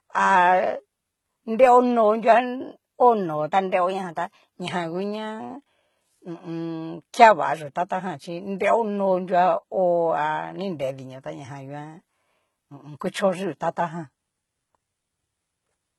a nreo noó nrua ho no'o ta nreoña jan tá, ñajan huña. hu u un. kea va yutata jan chí nreo nó'o nrua hó a ni nre dinio tañajan nguan ho o on. kucho yú tatajan.